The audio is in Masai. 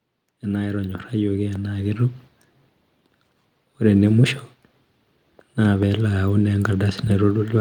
ketonyorayieki ana ketanyaki ore enemwisho na peyau na enkardasi